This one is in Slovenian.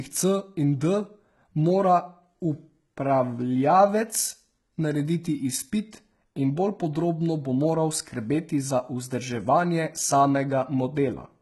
C in D mora upravljavec narediti izpit in bolj podrobno bo moral skrbeti za vzdrževanje samega modela.